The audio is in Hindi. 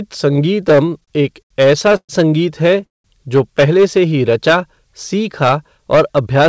संगीतम एक ऐसा संगीत है जो पहले से ही रचा, सीखा और अभ्यास